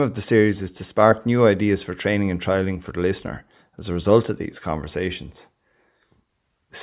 of the series is to spark new ideas for training and trialing for the listener as a result of these conversations. The